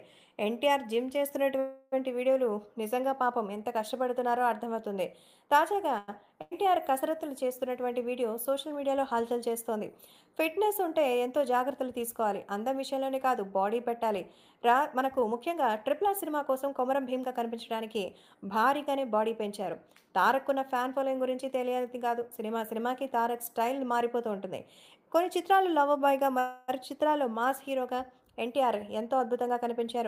NTR gym చేస్తున్నటువంటి వీడియోలు నిజంగా పాపం ఎంత కష్టపడుతున్నారో అర్థమవుతుంది తాజాగా ఎన్టీఆర్ కసరత్తులు చేస్తున్నటువంటి వీడియో సోషల్ మీడియాలో హల్చల్ చేస్తోంది ఫిట్నెస్ ఉంటే ఎంతో జాగ్రత్తలు తీసుకోవాలి అందం విషయంలోనే కాదు బాడీ పెట్టాలి రా మనకు ముఖ్యంగా ట్రిపుల్ ఆర్ సినిమా కోసం కొమరం భీమ్గా కనిపించడానికి భారీగానే బాడీ పెంచారు తారక్ ఉన్న ఫ్యాన్ ఫాలోయింగ్ గురించి తెలియదు కాదు సినిమా సినిమాకి తారక్ స్టైల్ మారిపోతూ ఉంటుంది కొన్ని చిత్రాలు లవ్ బాయ్గా మరి చిత్రాలు మాస్ హీరోగా ఎన్టీఆర్ ఎంతో అద్భుతంగా కనిపించారు